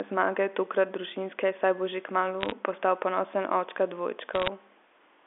zmage, tokrat družinske, saj bo že kmalu postal ponosen očka dvojčkov.